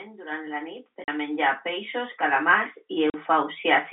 durant la nit per a menjar peixos, calamars i eufausiacis.